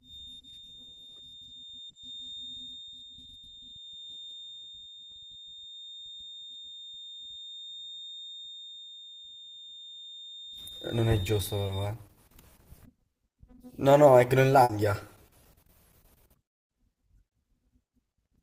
Non è giusto però, eh. No, no, è Groenlandia.